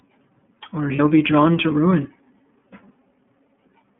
Or he'll be drawn to ruin.